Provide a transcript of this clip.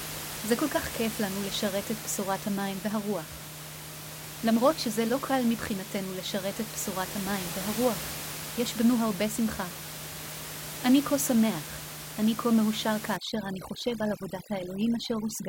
זה כל כך כיף לנו לשרת את בשורת המים והרוח. למרות שזה לא קל מבחינתנו לשרת את בשורת המים והרוח, יש בנו הרבה שמחה. אני כה שמח, אני כה מאושר כאשר אני חושב על עבודת האלוהים אשר הושגה.